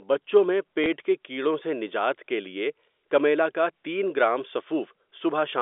بچوں میں پیٹ کے کیڑوں سے نجات کے لیے کمیلہ کا ۳؍گرام سفوف صبح